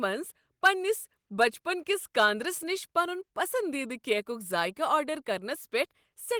منٛز پننس بچپنکِس کاندرِس نِش پنن پسندیدٕ کیکک ذائقہ آرڈر کرنس پیٹھ